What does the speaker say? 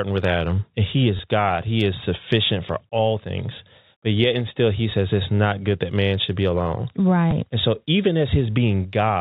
with Adam, and he is God, he is sufficient for all things. But yet and still, he says it's not good that man should be alone. Right. And so, even as his being God,